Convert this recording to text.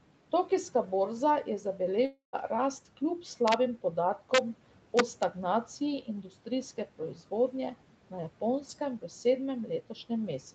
Tokijska borza je zabeležila rast kljub slabim podatkom o stagnaciji industrijske proizvodnje na Japonskem v sedmem letošnjem